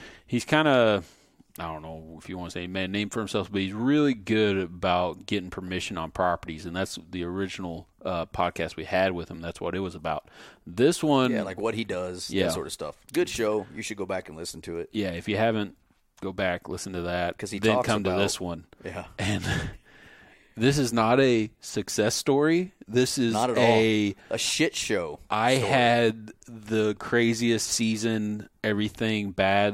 he's kind of I don't know if you want to say man name for himself, but he's really good about getting permission on properties, and that's the original uh, podcast we had with him. That's what it was about. This one, yeah, like what he does, yeah, sort of stuff. Good show. You should go back and listen to it. Yeah, if you haven't, go back listen to that. Because he then come about, to this one. Yeah, and This is not a success story. This is not at a all. a shit show. I story. had the craziest season. Everything bad